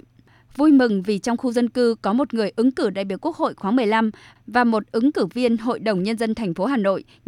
Vui mừng vì trong khu dân cư có một người ứng cử đại biểu Quốc hội khóa 15 và một ứng cử viên Hội đồng Nhân dân thành phố Hà Nội